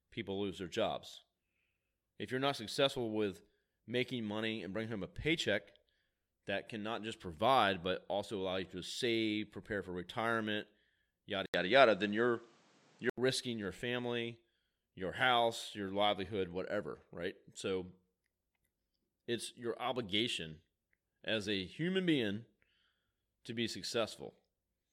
People lose their jobs. If you're not successful with making money and bringing home a paycheck, that can not just provide but also allow you to save, prepare for retirement, yada yada yada, then you're you're risking your family, your house, your livelihood, whatever, right? So it's your obligation as a human being to be successful.